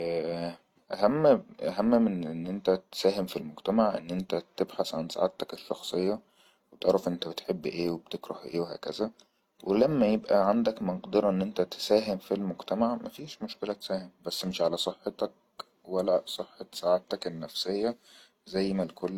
أهم من أن انت تساهم في المجتمع أن انت تبحث عن سعادتك الشخصية وتعرف أن بتحب اية وتكره اية و هكزا ولم يبئا عندك مقدرة أن انت تساهم في المجتمع مفيش مشكلة تساهم بس مش علي صحتك ولا صحت سعادتك النفسية زي م الكل